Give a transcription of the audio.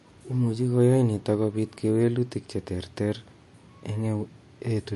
Imuchi koyai nitok kobit kewelutik cheterter eng'